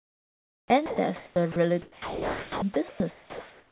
and that's the reality of doing businesses